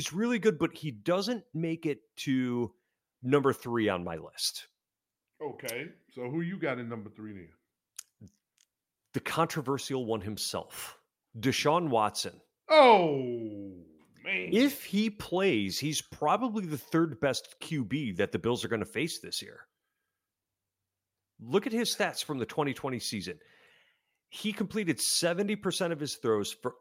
He's really good, but he doesn't make it to number three on my list. Okay. So who you got in number three then? The controversial one himself, Deshaun Watson. Oh, man. If he plays, he's probably the third best QB that the Bills are going to face this year. Look at his stats from the 2020 season. He completed 70% of his throws for